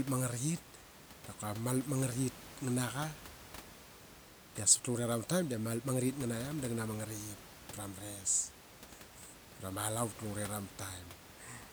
ma ngarait nganaqi da ma ngarait pra ma res dap kua ama alau vat lungrera ma taim.